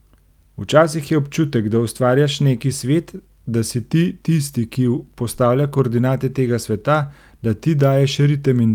Včasih je občutek, da ustvarjaš neki svet, da si ti tisti, ki postavlja koordinate tega sveta, da ti daješ ritem in